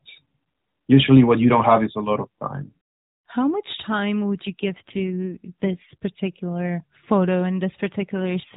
Usually, what you don't have is a lot of time. How much time would you give to this particular photo and this particular set?